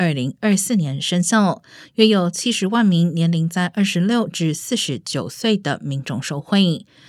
二零二四年生效，约有七十万名年龄在二十六至四十九岁的民众受惠，